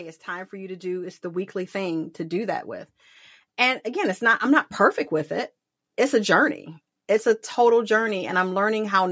it's time for you to do it's the weekly thing to do that with and again it's not i'm not perfect with it it's a journey it's a total journey and i'm learning how